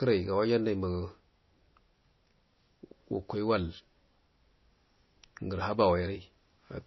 ga wajilanalan mbaga wakai wall ngurə habamai nai a